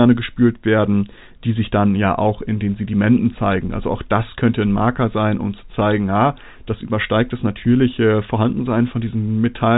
gespült werden, die sich dann ja auch in den Sedimenten zeigen. Also auch das könnte ein Marker sein, um zu zeigen, ah, das übersteigt das natürliche Vorhandensein von diesen Metallen